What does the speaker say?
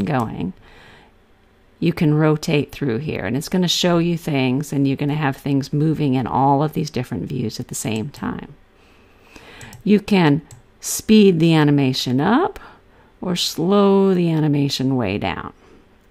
going, you can rotate through here and it's going to show you things and you're going to have things moving in all of these different views at the same time. You can speed the animation up or slow the animation way down.